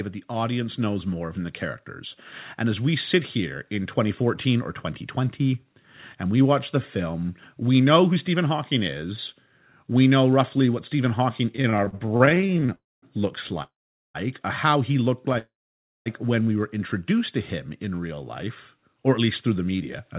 that the audience knows more than the characters. And as we sit here in 2014 or 2020 and we watch the film, we know who Stephen Hawking is. We know roughly what Stephen Hawking in our brain looks like, uh, how he looked like when we were introduced to him in real life, or at least through the media as,